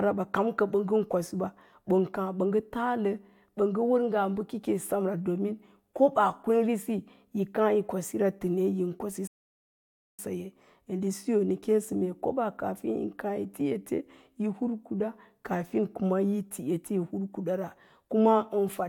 ɓan kwasi ba, ɓan káá bə ngə taalə ɓa ngə wər ngaa bəkake semra dəmin koɓaa kwééresi yi káá y kwasira təne yin kwasisaye ən siyo nə kéésə mee koɓaa kaafin yin káá yi ti ete yi hurkuɗa, kaafin kuma yi ti yi hurkuɗara kuma ɓən faɗ